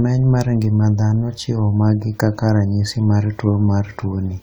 Rameny mar ng'ima dhano chiwo magi kaka ranyisi mar tuo mar tuo ni.